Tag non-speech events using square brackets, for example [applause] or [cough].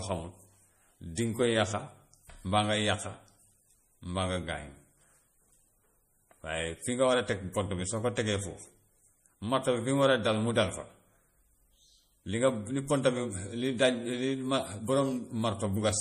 xamut dinga ko yàqa, mbaa nga yàqa, mbaa nga gaañu. Waaye fi nga war a teg pont bi soo ko tegee foofu, marto bi fi mu war a dal mu dal fa, li nga li ponta bi [hesitation] li dal li ma- borom marto bugga si